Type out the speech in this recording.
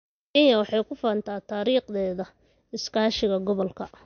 Kenya waxay ku faantaa taariikhdeeda iskaashiga gobolka.